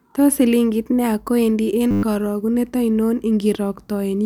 Tos' silingit neyaa koendi eng' karogunet ainon ingiiroktoen